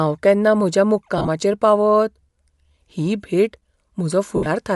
हांव केन्ना म्हज्या मुक्कामाचेर पावत? ही भेट म्हजो फुडार